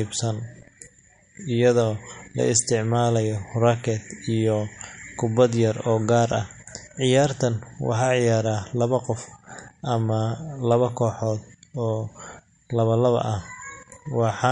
qaybsan, iyadoo la isticmaalayo racket iyo kubbad yar oo gaar ah. Ciyaartan waxaa ciyaara laba qof ama laba kooxood oo laba-laba ah, waxaana